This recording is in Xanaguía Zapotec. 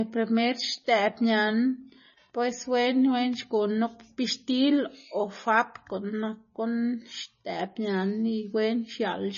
primer xdëꞌb nañá pues wen wen, xguná nup bixtil o fap gunu nak guꞌn xdëꞌb ñaná y wen xiaꞌl